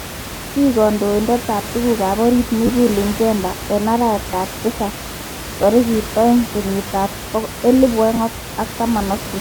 Arawet ab tisab tarikit agenge kenyit ab 2018 Mwigulu Nchemba kikiwirchi koek kandoindet ab tuguk chebo orit.